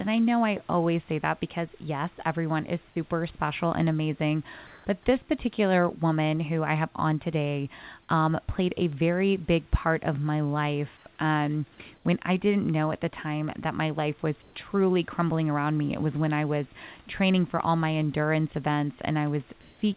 and I know I always say that because, yes, everyone is super special and amazing. But this particular woman who I have on today um, played a very big part of my life um, when I didn't know at the time that my life was truly crumbling around me. It was when I was training for all my endurance events and I was